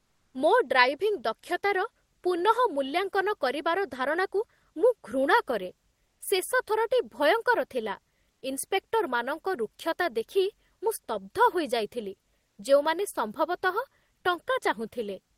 ମୋ ଡ୍ରାଇଭିଂ ଦକ୍ଷତାର ପୁନଃମୂଲ୍ୟାଙ୍କନ କରିବାର ଧାରଣାକୁ ମୁଁ ଘୃଣା କରେ ଶେଷ ଥରଟି ଭୟଙ୍କର ଥିଲା। ଇନ୍ସ୍‌ପେକ୍ଟର୍‌ମାନଙ୍କ ରୁକ୍ଷତା ଦେଖି ମୁଁ ସ୍ତବ୍ଧ ହୋଇଯାଇଥିଲି, ଯେଉଁମାନେ ସମ୍ଭବତଃ ଟଙ୍କା ଚାହୁଁଥିଲେ